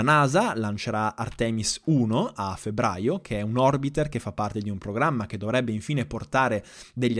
NASA lancerà Artemis 1 a febbraio, che è un orbiter che fa parte di un programma che dovrebbe infine portare degli